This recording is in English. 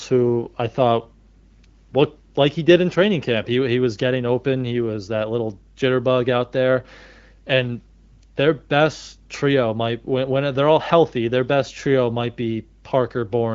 who I thought looked like he did in training camp. He he was getting open, he was that little jitterbug out there. And their best trio might when, when they're all healthy, their best trio might be Parker, Bourne,